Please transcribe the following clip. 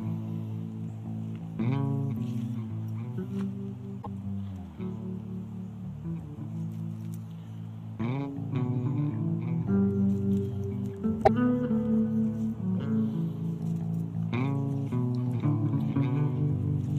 Mm-hmm.